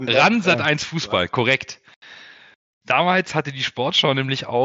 RAN seit 1 Fußball, korrekt. Damals hatte die Sportschau nämlich auch